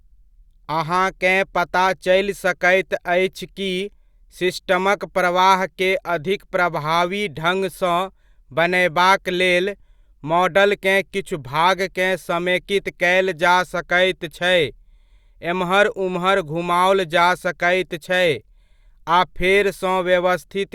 अहाँकेँ पता चलि सकैत अछि की सिस्टमक प्रवाह के अधिक प्रभावी ढङ्ग सऽ बनयबाक लेल, मॉडलकेँ किछु भागकेँ समेकित कयल जा सकैत छै, एम्हर उम्हर घुमाओल जा सकैत छै, आ फेरसँ व्यवस्थित